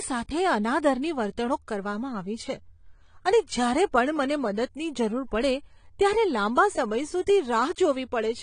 સાથે અનાદરની વર્તણૂક કરવામાં આવી છે અને જ્યારે પણ મને મદદની જરૂર પડે ત્યારે લાંબા સમય સુધી રાહ જોવી પડે